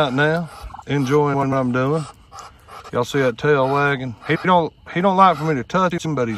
now, enjoying what I'm doing. Y'all see that tail wagging? He don't he don't like for me to touch him, but he's